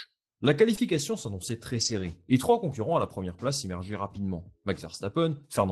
La qualification s'annonçait très serrée, et trois concurrents à la première place s'émergeaient rapidement. Max Verstappen, Fernando